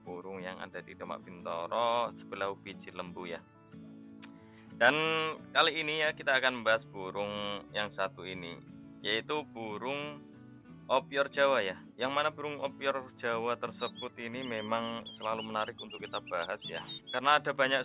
burung yang ada di Demak Bintoro Sebelah Ubi Cilembu ya Dan kali ini ya kita akan membahas burung yang satu ini Yaitu burung opior Jawa ya. Yang mana burung opior Jawa tersebut ini memang selalu menarik untuk kita bahas ya. Karena ada banyak